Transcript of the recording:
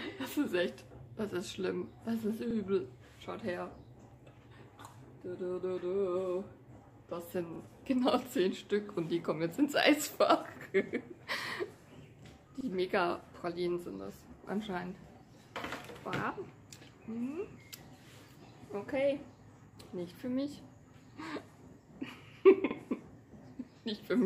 Das ist echt, das ist schlimm. Das ist übel. Schaut her. Das sind genau zehn Stück und die kommen jetzt ins Eisfach. Die Mega-Pralinen sind das anscheinend. Wow. Mhm. Okay. Nicht für mich. Nicht für